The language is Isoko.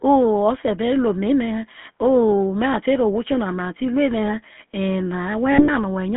ooo oso me ru ome ene ha ma ha ti rro ohwo tonana who nya ho who nya